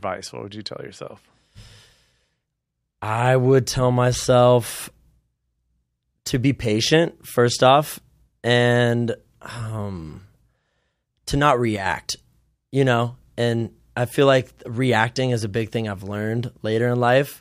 advice, what would you tell yourself? I would tell myself to be patient first off, and um to not react, you know? And I feel like reacting is a big thing I've learned later in life.